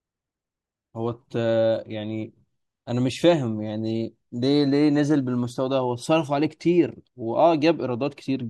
هو الت- يعني أنا مش فاهم يعني ليه ليه نزل بالمستوى ده هو صرف عليه كتير وأه جاب إيرادات كتير